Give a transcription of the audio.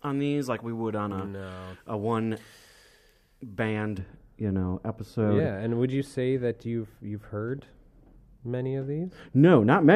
on these like we would on a, no. a one band you know episode yeah and would you say that you've you've heard many of these no not